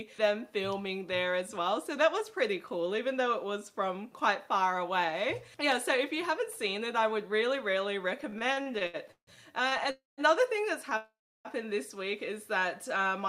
them filming there as well. So that was pretty cool, even though it was from quite far away. Yeah, so if you haven't seen it, I would really, really recommend it. Uh, another thing that's happened this week is that uh, my